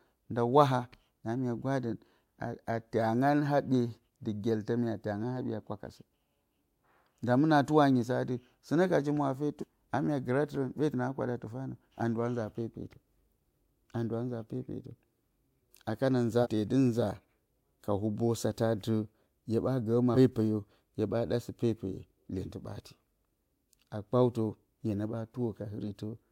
nda waha, a mya gwadǝn a tyangan haɓye. dɨ gyeltǝ mya tyangan haɓye a kwakasǝn. Nda mɨnǝ tuwo a nyisǝ atɨ, sɨnǝ ka ji mwaafe a mya gɨratɨrǝn ɓe tǝnaa kwaɗa tɨfanǝ. aa nduwa nza pepetǝ? A nduwa nza pepetǝ? A kana nza tee dɨ nza ka hubo satǝ atɨ, hye ɓa gǝǝ ma pepeyo, hye ɓa ɗa sɨ-pepeye, lyentɨ ɓaati. A kpawtǝ, hyenǝ ɓa tuwo